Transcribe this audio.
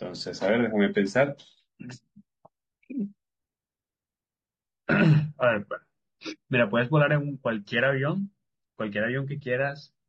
Entonces, a ver, déjame pensar. A ver, bueno. Mira, puedes volar en un- cualquier avión, cualquier avión que quieras,